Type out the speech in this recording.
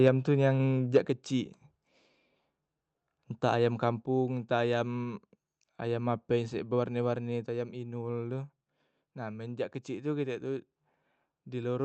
ayam tu yang jak kecik, entah ayam kampong entah ayam ape sek bewarne- warne tu ayam inol tu, na men jak kecik tu kite tu di